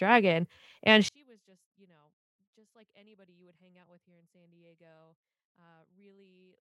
Dragon. And she was just, you know, just like anybody you would hang out with here in San Diego uh, really